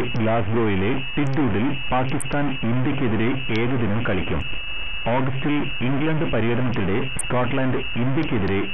ഗ്ലാസ്ഗോയിലെ ടിറ്റുഡിൽ പാകിസ്ഥാൻ ഇന്ത്യയ്ക്കെതിരെ ഏകദിനം കളിക്കും, ഓഗസ്റ്റിൽ ഇംഗ്ലണ്ട് പര്യടനത്തിനിടെ സ്കോട്ട്ലൻഡ് ഇന്ത്യയ്ക്കെതിരെ